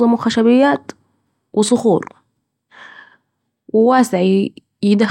خشبيات و صخور, وواسع يدخل